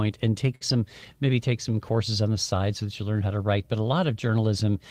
and take some maybe take some courses on the side so that you learn how to write. But a lot of journalism